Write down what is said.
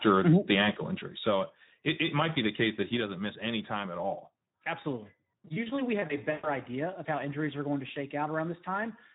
mm-hmm. the ankle injury, so it, it might be the case that he doesn't miss any time at all. Absolutely. Usually we have a better idea of how injuries are going to shake out around this time,